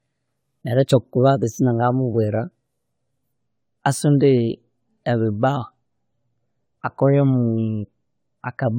neryu ekyokubanza ekyananga mubwira asondeye ebibahu, akolemu akabox,